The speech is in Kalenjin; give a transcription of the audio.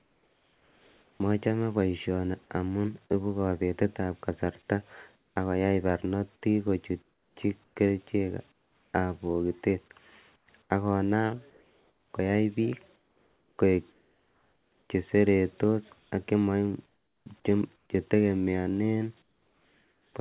Mochomei boisioni amun ipu kapetetab kasarta ako yae barnotik kochutchi kerichekab pokitet akonam koyai biik koek che seretos ak che tegemeanen